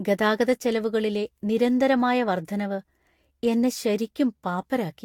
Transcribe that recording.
ഗതാഗതച്ചെലവുകളിലെ നിരന്തരമായ വർദ്ധനവ് എന്നെ ശരിക്കും പാപ്പരാക്കി.